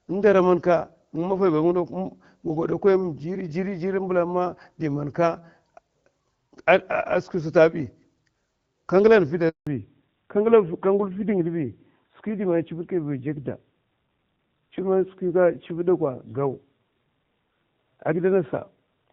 nga maffayma nga gwadakoy jiri jiri ka ngilan ma a kirmamngaya bi, ka ngul n'fid bi chividman chivid kabi va jakda, nda mpizhè gidau ndavna sa